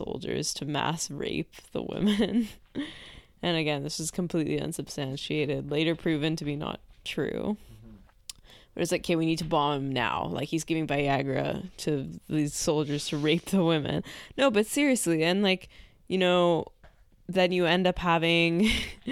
soldiers to mass rape the women. and again, this is completely unsubstantiated. Later proven to be not true. But it's like, okay, we need to bomb him now. Like he's giving Viagra to these soldiers to rape the women. No, but seriously, and like, you know, then you end up having